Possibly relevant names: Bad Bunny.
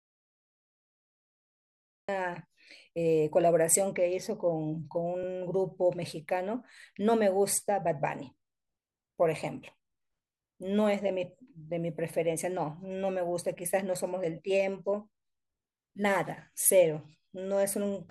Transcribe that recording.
una eh, colaboración que hizo con, con un grupo mexicano, no me gusta Bad Bunny, por ejemplo. No es de mi, de mi preferencia, no, no me gusta, quizás no somos del tiempo. Nada, cero. No es un